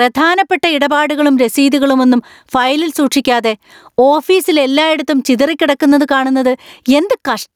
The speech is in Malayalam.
പ്രധാനപ്പെട്ട ഇടപാടുകളും രസീതുകളുമൊന്നും ഫയലില്‍ സൂക്ഷിക്കാതെ ഓഫീസിൽ എല്ലായിടത്തും ചിതറിക്കിടക്കുന്നത് കാണുന്നത് എന്ത് കഷ്ടാണ്‌.